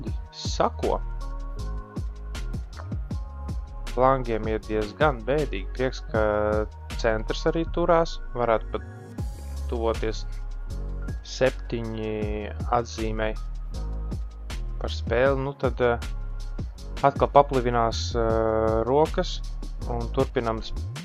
sako. Langiem ir diezgan bēdīgi. Prieks, ka centrs arī turās. Varētu pat tuvoties septiņi atzīmei par spēli. Nu tad atkal paplivinās uh, rokas un turpinam spēlēt